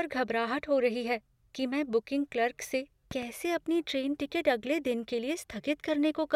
घबराहट हो रही है कि मैं बुकिंग क्लर्क से कैसे अपनी ट्रेन टिकट अगले दिन के लिए स्थगित करने को